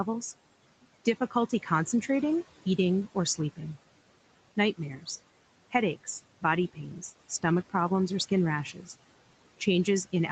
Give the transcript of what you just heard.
levels, difficulty concentrating, eating, or sleeping, nightmares, headaches, body pains, stomach problems, or skin rashes, changes in